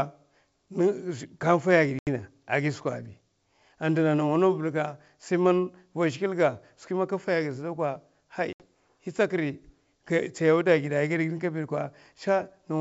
kafaya agid ginè agi skwa bi, ndina nawa nawa bèka sai man wa zhiglè ga skwi, man ka faya a gid sèda kwa hay yè tsak riy, chaya auda gid aka gèd di man